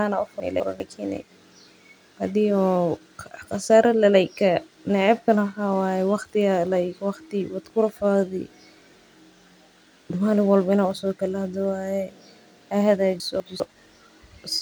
waqti waad ku rafaadi.